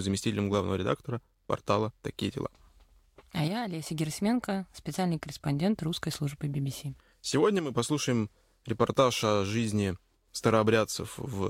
заместителем главного редактора портала «Такие дела». А я Олеся Герасименко, специальный корреспондент русской службы BBC. Сегодня мы послушаем репортаж о жизни старообрядцев в